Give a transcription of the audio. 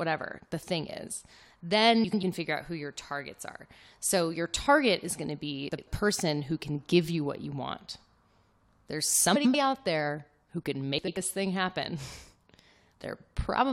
whatever the thing is then you can figure out who your targets are. So your target is going to be the person who can give you what you want. There's somebody out there who can make this thing happen. They're probably